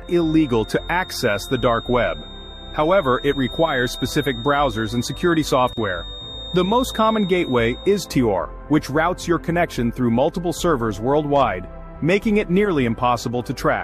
illegal to access the dark web. However, it requires specific browsers and security software. The most common gateway is Tor, which routes your connection through multiple servers worldwide, making it nearly impossible to track